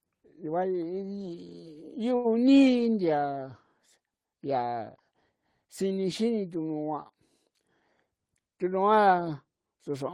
yuu ni nthia ya sini xini thunua' thunua xru xron